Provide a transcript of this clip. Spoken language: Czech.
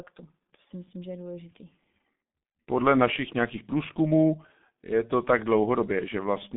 To si myslím, že je důležitý. Podle našich nějakých průzkumů je to tak dlouhodobě, že vlastně